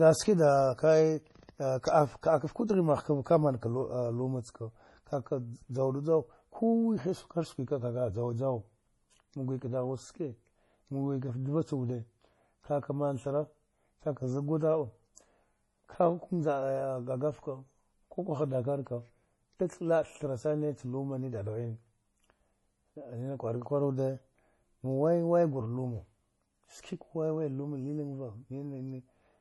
aska da kdafe va, ku dighe maha ka ka mna ka luwa, luma chaka ka juwada juwa kome, h disuke ke ki juju gna gwaya daha wude ce ski a gwaya ka fte deva ce wude, mna thiu, ka za gwataba, ka njda ga ga vaka, ku kwaha dakargka duk laba c, thm luma ne dadghine, nine kur gwre kwara wude, ma waya waya gwre luma, ski ga waya waya lumava